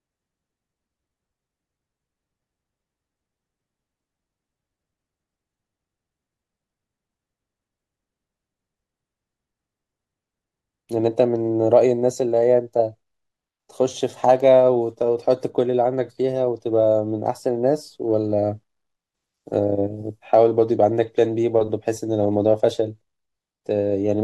يعني انت من رأي الناس اللي هي انت تخش في حاجة وت- وتحط كل اللي عندك فيها وتبقى من أحسن الناس ولا آه، تحاول برضه يبقى عندك بلان بي برضه بحيث ان لو الموضوع فشل ت- يعني